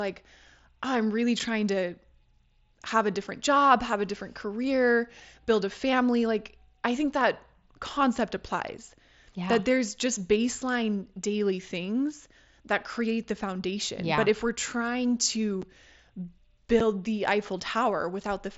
like, oh, I'm really trying to have a different job, have a different career, build a family. Like, I think that concept applies. Yeah. That there's just baseline daily things that create the foundation. Yeah. But if we're trying to build the Eiffel Tower without the